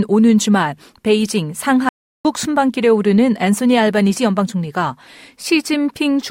오는 주말 베이징, 상하이 중국 순방길에 오르는 앤소니 알바니지 연방 총리가 시진핑